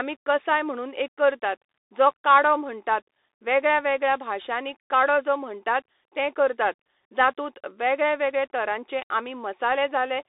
आमी कसाय म्हणून एक करतात, जो काडो म्हणटात, वेगळ्यावेगळ्या भाशांनी काडो जो म्हणटात तें करतात, जातूंत वेगळेवेगळे तरांचे आमी मसाले जाले